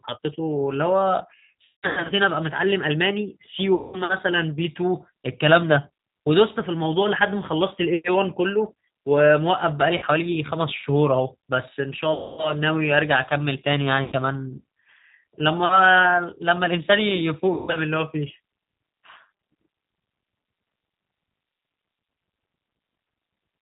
حطيته اللي هو سنة سنتين ابقى متعلم الماني سي مثلا بي 2 الكلام ده ودوست في الموضوع لحد ما خلصت الاي 1 كله وموقف بقالي حوالي خمس شهور اهو بس ان شاء ناوي ارجع اكمل تاني يعني كمان لما لما الانسان يفوق كده من اللي هو فيه